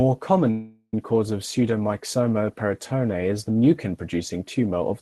more common cause of pseudomyxoma peritonei is a mucin-producing tumor of